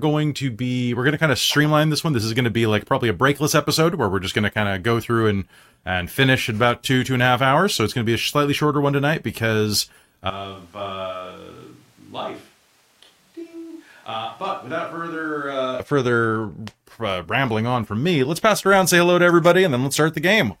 going to be we're gonna kind of streamline this one. This is gonna be like probably a breakless episode where we're just gonna kind of go through and and finish in about two two and a half hours. So it's gonna be a slightly shorter one tonight because of uh, life. Ding. Uh, but without further uh, further uh, rambling on from me, let's pass it around, say hello to everybody, and then let's start the game.